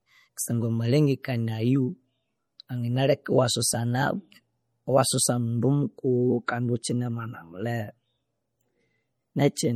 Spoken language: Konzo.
kusangwa amalingekania ayu anganaleka iwasosa nabi. Iwasosa omundu mukulhu, imukyine mwana mulhere, nekyindi